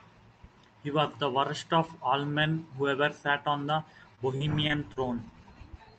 He was the worst of all men who ever sat on the Bohemian throne.